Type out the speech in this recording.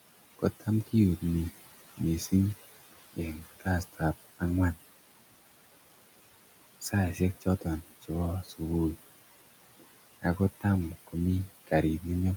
kotam kiumi, missing en kasitab ang'uan, saisiek choton chebo subui, akotam komi karit